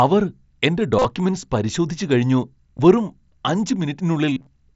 അവർ എന്റെ ഡോക്യുമെന്റ്സ് പരിശോധിച്ച് കഴിഞ്ഞു വെറും അഞ്ച് മിനിറ്റിനുള്ളിൽ